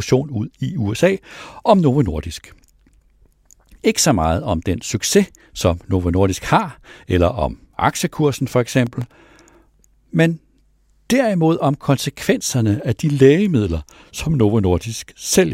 ud i USA om Novo Nordisk. Ikke så meget om den succes, som Novo Nordisk har, eller om aktiekursen for eksempel, men derimod om konsekvenserne af de lægemidler, som Novo Nordisk sælger.